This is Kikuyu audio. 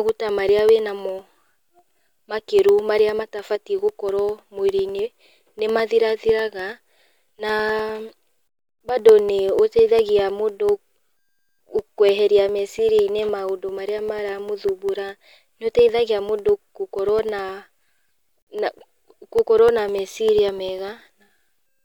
maguta marĩa wĩnamo makĩru marĩa matabatie gũkorwo mwĩrĩinĩ, nĩmathirathiraga, na bado nĩ ũteithagia mũndũ kweheria meciriani maũndũ marĩa maramũthumbura, nĩũteithagia mũndũ gũkorwo na na gũkorwo na meciria mega,